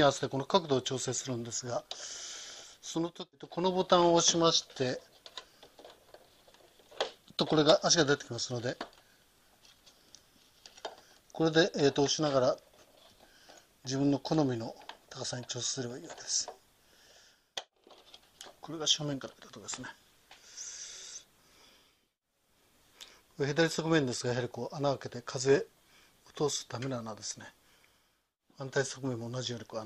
合わせてこの角度を調整するんですがその時このボタンを押しましてとこれが足が出てきますのでこれで、えー、と押しながら自分の好みの高さに調整すればいいわけです。これが正面から見たとこですね。左側面ですがやはりこう穴を開けて風を通すための穴ですね反対側面も同じようにこう